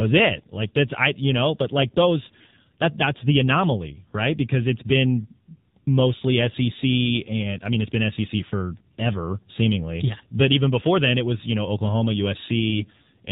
was it like that's I you know but like those that that's the anomaly right because it's been mostly SEC and I mean it's been SEC forever seemingly yeah but even before then it was you know Oklahoma USC